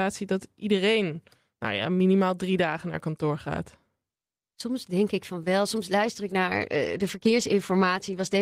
dat iedereen, nou ja, minimaal drie dagen naar kantoor gaat? Soms denk ik van wel, soms luister ik naar eh, de verkeersinformatie. Was deze